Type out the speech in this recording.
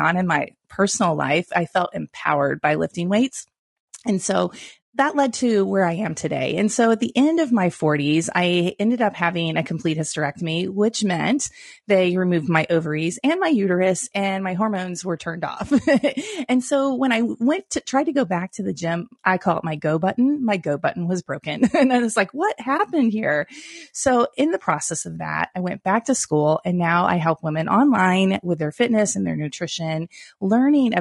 on in my personal life? I felt empowered by lifting weights. And so that led to where I am today. And so at the end of my 40s, I ended up having a complete hysterectomy, which meant they removed my ovaries and my uterus and my hormones were turned off. and so when I went to try to go back to the gym, I call it my go button. My go button was broken. and I was like, what happened here? So in the process of that, I went back to school and now I help women online with their fitness and their nutrition, learning